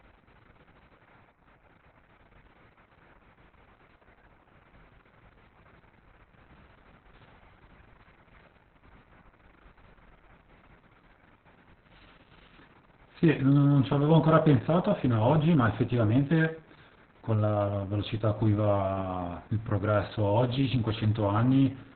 Sì, non, non ci avevo ancora pensato fino ad oggi, ma effettivamente con la velocità a cui va il progresso oggi, 500 anni,